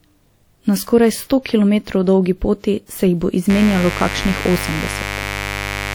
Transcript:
Na skoraj sto kilometrov dolgi poti se jih bo izmenjalo kakšnih osemdeset.